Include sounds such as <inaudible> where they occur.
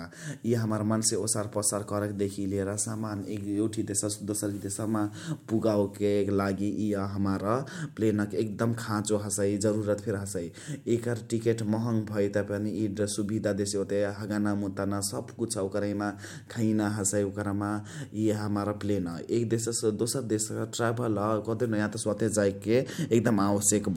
इय हमार मन्से ओसारपसार करक देखि लिएर सामान <hesitation> एउठी देशवासे दोसरी देशवामा पुगावके लागि इय हमार प्लेनक एकदम खाँचो हसइ, जरुरत फेरि हसइ । यकर टिकट महङ भएतापनि इ सुविधा देसिय ओते । हगना मुतना सबकुछ ओकरहीमा। खैना हसइ ओकरामा । इय हमार प्लेन एक देशसे दोसर देशक ट्राभल कदेहुन यातसे वाते जाइके एकदम आवश्यक